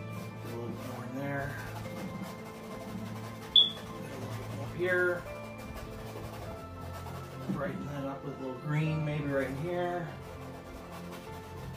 here brighten that up with a little green maybe right in here.